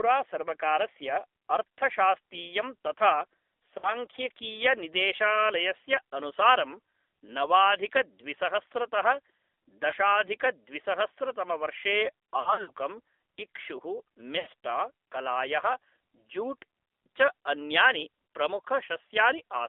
त्रिपुरासर्वकारस्य अर्थशास्तीयं तथा सांख्यिकीयनिदेशालयस्य अनुसारं नवाधिकद्विसहस्रतः दशाधिकद्विसहस्रतमवर्षे आलुकम्, इक्षुः, मेस्टा, कलायः, जूट् च अन्यानि प्रमुखशस्यानि